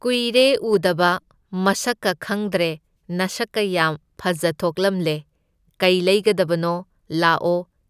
ꯀꯨꯏꯔꯦ ꯎꯗꯕ, ꯃꯁꯛꯀ ꯈꯪꯗ꯭ꯔꯦ ꯅꯁꯛꯀ ꯌꯥꯝ ꯐꯖꯊꯣꯛꯂꯝꯂꯦ, ꯀꯩ ꯂꯩꯒꯗꯕꯅꯣ ꯂꯥꯛꯑꯣ